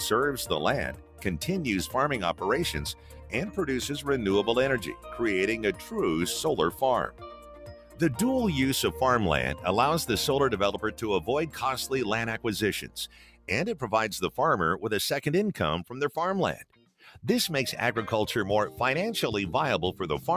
conserves the land, continues farming operations, and produces renewable energy, creating a true solar farm. The dual use of farmland allows the solar developer to avoid costly land acquisitions, and it provides the farmer with a second income from their farmland. This makes agriculture more financially viable for the